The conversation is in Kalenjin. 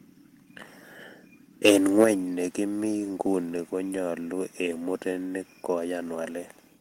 eng ng'weny nekimii nguni ko nyoolu eng murenik koyan walet